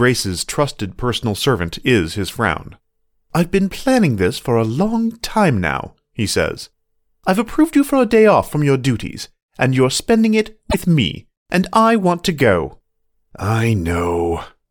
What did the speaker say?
Grace's trusted personal servant is his frown. I've been planning this for a long time now, he says. I've approved you for a day off from your duties, and you're spending it with me, and I want to go. I know,